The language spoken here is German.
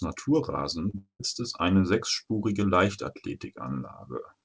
Naturrasen besitzt es eine sechsspurige Leichtathletikanlage.